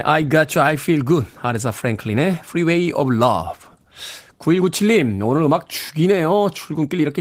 I Got You, I Feel Good, 아레사 프랭클린의 Freeway of Love. 9197님, 오늘 음악 죽이네요. 출근길 이렇게